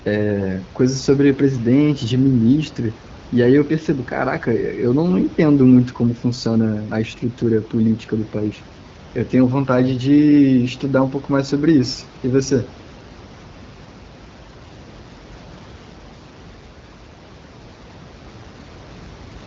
é, coisas sobre presidente, de ministro. E aí eu percebo, caraca, eu não entendo muito como funciona a estrutura política do país. Eu tenho vontade de estudar um pouco mais sobre isso. E você?